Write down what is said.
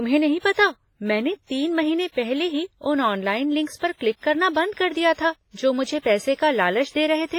तुम्हें नहीं पता मैंने तीन महीने पहले ही उन ऑनलाइन लिंक्स पर क्लिक करना बंद कर दिया थे जो मुझे पैसे का लालच दे रहे